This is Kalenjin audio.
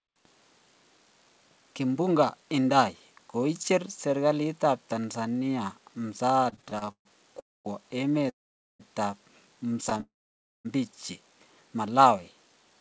Kimbunga idai: Koicher serkalit ap tanzania msaada kwo emet ap Msumbiji malawi